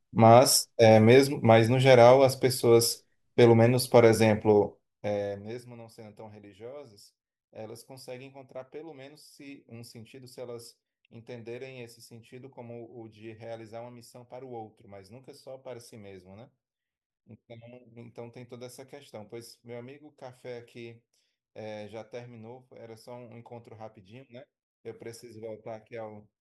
Mas, é, mesmo, mas no geral, as pessoas, pelo menos, por exemplo, é, mesmo não sendo tão religiosas, elas conseguem encontrar, pelo menos, se, um sentido, se elas entenderem esse sentido como o de realizar uma missão para o outro, mas nunca só para si mesmo, né? Então, então tem toda essa questão. Pois, meu amigo, o café aqui eh, já terminou, era só um encontro rapidinho, né? Eu preciso voltar aqui ao,